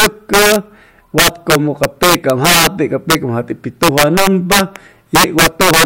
cambiachʉcʉ wat como ca pecam jate ca pecam jate pi tujanʉmpa yeg wa